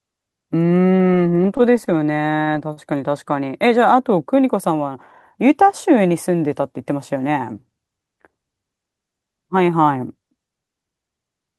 うーん、本当ですよね。確かに確かに。え、じゃあ、あと、邦子さんは、ユタ州に住んでたって言ってましたよね。はいはい。は